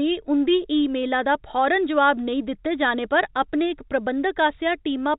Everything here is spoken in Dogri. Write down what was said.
उं'दी ईमेला दा फौरन जोआब नेईं दित्ते जाने पर अपने इक प्रबंधक आसेआ टीमा